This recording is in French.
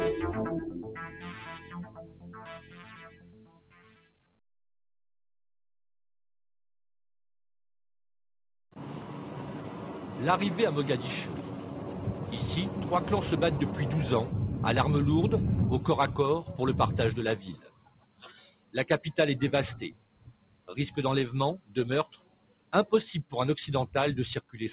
l'arrivée à Mogadiscio. Ici, trois clans se battent depuis 12 ans, à l'arme lourde, au corps à corps, pour le partage de la ville. La capitale est dévastée. Risque d'enlèvement, de meurtre, impossible pour un occidental de circuler